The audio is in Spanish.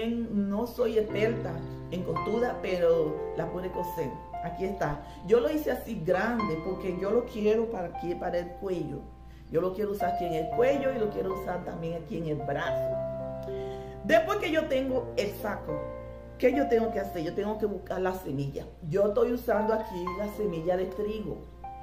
no soy experta en costura, pero la pude coser. Aquí está. Yo lo hice así grande porque yo lo quiero aquí, para el cuello. Yo lo quiero usar aquí en el cuello y lo quiero usar también aquí en el brazo. Después que yo tengo el saco, ¿qué yo tengo que hacer? Yo tengo que buscar la semilla. Yo estoy usando aquí la semilla de trigo.